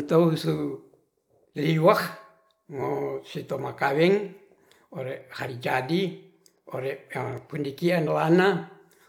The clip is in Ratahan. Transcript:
nutou suu liwahk mo sitoma kaweng ore hari jadi ore pendikian rohana